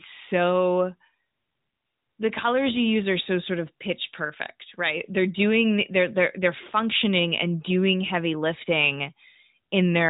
so the colors you use are so sort of pitch perfect, right? They're doing they're they're they're functioning and doing heavy lifting in